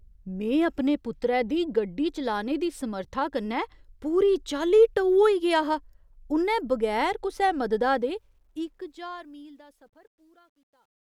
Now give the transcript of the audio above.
में अपने पुत्तरै दी गड्डी चलाने दी समर्था कन्नै पूरी चाल्ली टऊ होई गेआ हा! उ'न्नै बगैर कुसै मददा दे इक ज्हार मील दा सफर पूरा कीता!